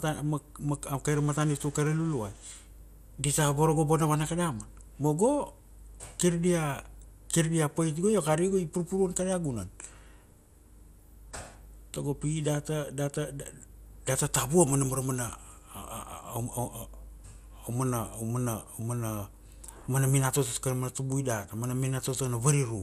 ma kaira matanitu kaira luluai. Dital vorogop vanava ka damana. Ma go, kir dia, kir dia pait go io kari go i purpuruan kadia gunan. Tago pi data, data data tavua ma nam ra mana aumana minatoto kai ra mana tubui dat. A mana minatoto na variru.